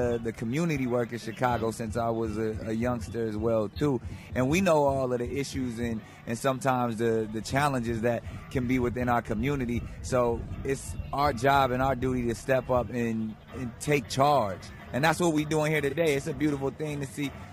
the, the community work in Chicago since I was a, a, youngster as well too, and we know all of the issues and and sometimes the the challenges that can be within our community. So it's our job and our duty to step up and, and take charge, and that's what we're doing here today. It's a beautiful thing to see.